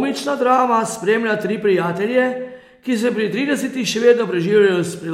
Komična drama spremlja tri prijatelje, ki se pri tridesetih še vedno preživljajo s